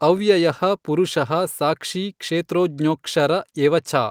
ಅವ್ಯಯಃ ಪುರುಷಃ ಸಾಕ್ಷೀ ಕ್ಷೇತ್ರಜ್ಞೊಕ್ಷರ ಎವ ಚ।